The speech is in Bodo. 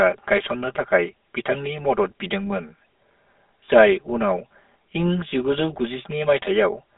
गायस'ननो थाखाय बिथांनि मद'द बिदोंमोन, जाय उनाव इं 1997 माइथायाव